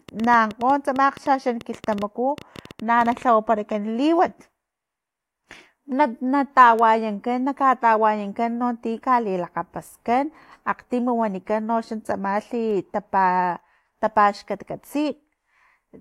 na ankgo tsamalhi akgchaxan kilhtamaku na nalhawaparakan liwan, na- na tawayankan na katawayan no ti kalakgapascan akgtim wanikan noxan tsamalhi tapa tapaxkatkatsini